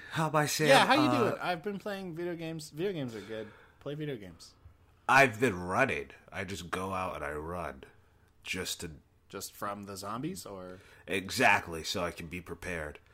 How am I, Sam? Yeah, how you uh, doing? I've been playing video games. Video games are good. Play video games. I've been running. I just go out and I run, just to just from the zombies or exactly so I can be prepared.